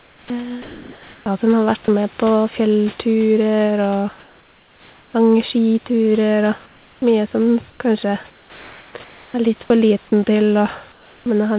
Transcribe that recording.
Ja, den har vært med på fjellturer og lange skiturer og mye som s den kanskje var litt for liten til og, men den har